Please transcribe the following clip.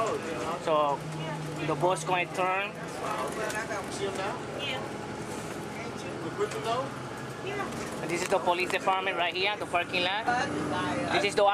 So the boat's going to turn. you going to see him now? Yeah. The quicker though? Yeah. This is the police department right here, the parking lot. this is the